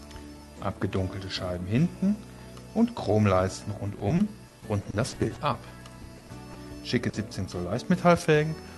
abgedunkelte Scheiben hinten und Chromleisten rundum runden das Bild ab. Schicke 17 Zoll Leichtmetallfelgen